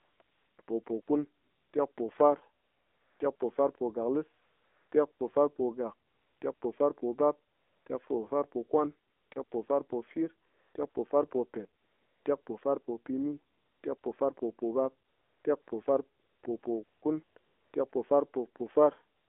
po pokun, tekpokun po pofar, tekpofar. tekpofar po gaklis, tekpofar po gak, tekpofar po bap, tekpofar po kwan, tekpofar po fir, tekpofar po pet, tekpofar po pimi, tekpofar po pobap, tekpofar pokun, tekpofar po pofar,